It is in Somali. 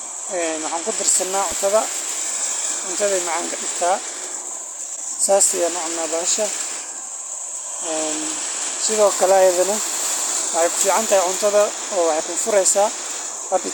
waxan kudarsana cuntada cuntada ayey macaan kadiigta saas aya ucuna bahasha sidhoo kale iyadhaan cuntada ayey kufuriysa